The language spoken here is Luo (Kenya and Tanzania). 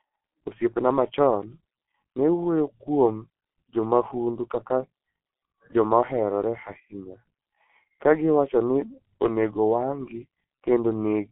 osiepene machon, ne wuoyo kuom jo mahundu kaka joma oherore ahinya, ka giwacho ni onego owang'gi kendo oneggi.